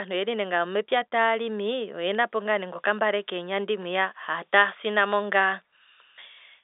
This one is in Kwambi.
oyeli mepya taya limi, otwaadha ngaa yenapo nande okambale keenyandi mwiya haya taasinamo ngaa,